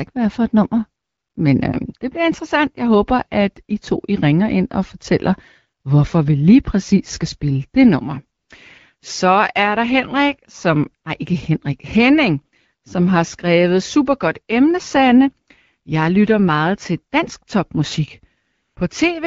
ikke, hvad er for et nummer. Men øh, det bliver interessant. Jeg håber, at I to I ringer ind og fortæller, hvorfor vi lige præcis skal spille det nummer. Så er der Henrik, som... Nej, ikke Henrik. Henning, som har skrevet super godt emne, Sande. Jeg lytter meget til dansk topmusik. På